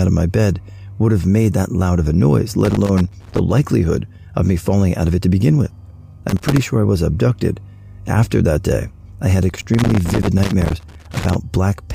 out of my bed would have made that loud of a noise, let alone the likelihood of me falling out of it to begin with. I'm pretty sure I was abducted. After that day, I had extremely vivid nightmares about black